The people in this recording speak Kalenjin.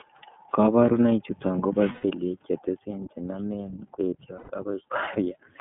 Koborunoichuton koboto kelyek chetesen chenomen kwetiot akoi kwariat.